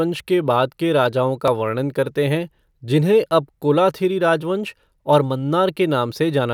के बाद के राजाओं का वर्णन करते हैं जिन्हें अब कोलाथिरी राजवंश और मन्नार के नाम से जाना